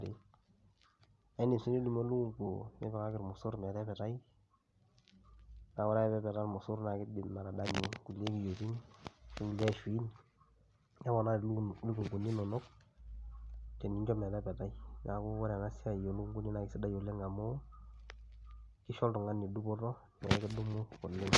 are. Naa iindim sii nidumu elekung'u nipikaki irmosor metepetai naa ore ake peepetaa irmosor naake iidim atadanyu nkulie kiyoitin ashu kulie ashuin neponari luku lukung'uni inonok teninjo metepetai. Neeku ore ena siai oo lukung'uni naake sidai oleng' amu isho oltung'ani dupoto pee kidumu oleng'.